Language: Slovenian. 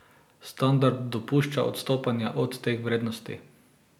Standard dopušča odstopanja od teh vrednosti.